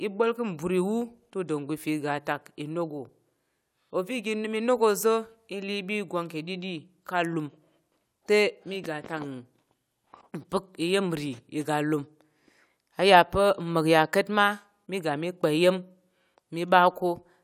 i gba̱l ka̱ mbur iwu te udanggo i fa ga a te inok wò. Ove ige nəm inok oza̱ i le i ɓi gwang ki ɗiɗi ka alum te mi ga atak mpək iya̱m nri aga lum a yà pa̱ mma̱k ya ka̱t ma mi ga mi kpa iya̱m mi ɓa ko